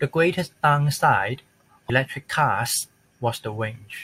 The greatest downside electric cars was the range.